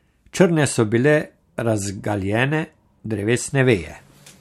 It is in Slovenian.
Črne so bile razgaljene drevesne veje.